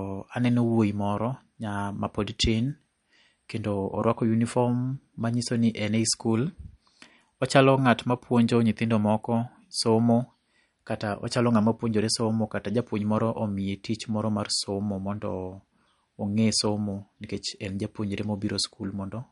aneno wuoyi moro mapod tin, kendo orwako yunifom manyiso ni en ei skul. Ochalo ng'at ma piuonjo nyithindo moko somo. Kata ochalo ng'ama puonjore somo kata japuonj moro omiye tich moro mar somo mondo ong'e somo nikech en japuonjre mobiro e skul mondo